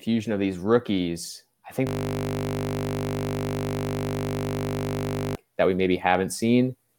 infusion of these rookies, I think that we maybe haven't seen